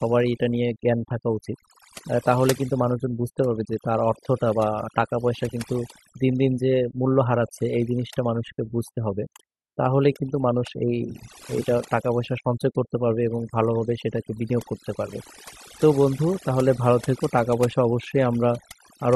সবারই এটা নিয়ে জ্ঞান থাকা উচিত আহ, তাহলে কিন্তু মানুষজন বুঝতে পারবে যে তার অর্থটা বা টাকা পয়সা কিন্তু দিন দিন যে মূল্য হারাচ্ছে এই জিনিসটা মানুষকে বুঝতে হবে তাহলে কিন্তু মানুষ এই এটা টাকা পয়সা সঞ্চয় করতে পারবে এবং ভালোভাবে সেটাকে বিনিয়োগ করতে পারবে তো বন্ধু তাহলে ভালো থেকো টাকা পয়সা অবশ্যই আমরা আরো